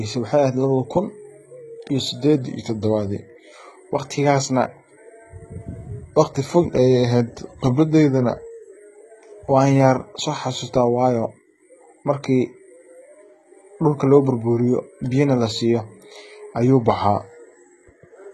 wexey eheed lawada kuun todabad waqtigas waqti fog ayey ehed lakin wan xasusta wayo marki dulka loburburiyo biyana lasiyo ayu baxa